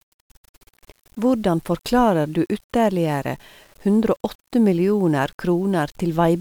- Hvordan forklarer du ytterligere 108 millioner kroner til